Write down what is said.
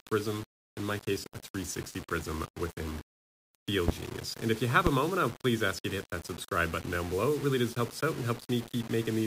prism, in my case, a 360 prism within FieldGenius. And if you have a moment, I'll please ask you to hit that subscribe button down below. It really does help us out and helps me keep making these